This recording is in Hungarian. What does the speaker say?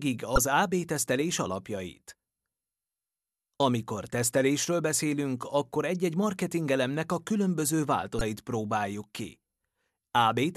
az AB tesztelés alapjait. Amikor tesztelésről beszélünk, akkor egy-egy marketingelemnek a különböző változatait próbáljuk ki. AB